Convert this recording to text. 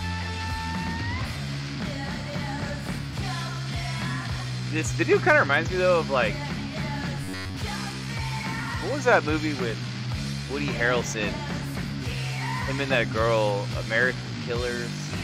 This video kind of reminds me though of like, what was that movie with Woody Harrelson? Him and that girl, American Killers,